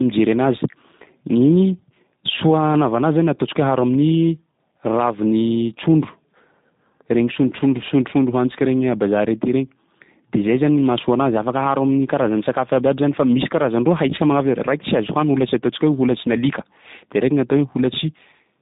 mijery anazy. Gny soa anava anazy zany ataontsika hoe aharo amin'ny ravin'ny trondro, regny sontrondro sontrondro hoanintsika regny Ã bazary aty regny. De zay zany gny mahasoa anazy, afaka aharo amin'ny karazany sakafo abiaby zany fa misy karazany roa haintsika manavaka azy hoe raiky tsy azo hohany holatsy ataontsika hoe holatsy ny alika de raiky gny atao hoe holatsy